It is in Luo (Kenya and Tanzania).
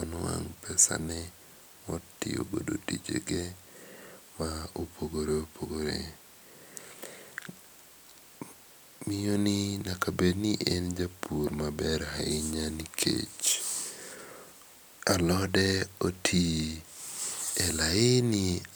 onuang' pesage motiyo godo tijege ma opogore opogore. Miyoni nyaka bed ni en japur maber ahinya nikech alode oti e laini